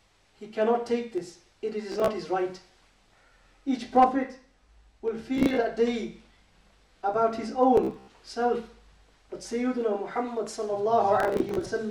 he cannot take this, it is not his right. Each prophet will fear that day about his own self. But Sayyidina Muhammad sallallahu alayhi wasallam